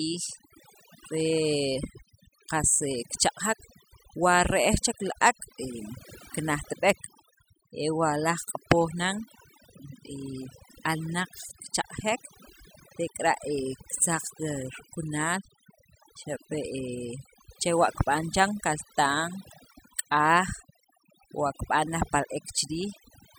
q'iij re qas he kichaq'jek, wa re'j chek li ak' he kinajtib'ek, he wa laj q'apoj nan he alnaq kichaq'jek, tek'ara' he kitzaq laj rikunal xape' che kib'an chira, kaltan, k'aj wa kib'an laj pal- ek chi riij